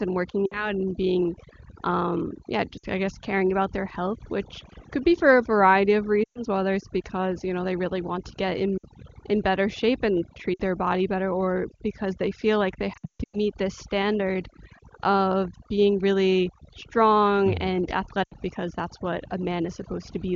and working and being um, yeah, just I guess caring about their health, which could be for a variety of reasons, whether it's because you know they really want to get in in better shape and treat their body better or because they feel like they have to meet this standard of being really strong mm-hmm. and athletic because that's what a man is supposed to be